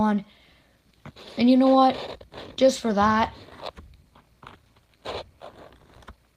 one. And you know what? Just for that.